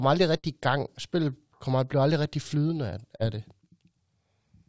aldrig rigtig i gang. Spillet kommer, blev aldrig rigtig flydende af, af det.